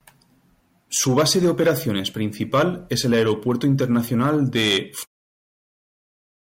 Su base de operaciones principal es el Aeropuerto Internacional de Phnom Penh.